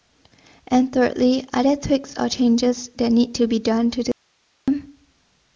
and thirdly are there tweaks or changes that need to be done to the system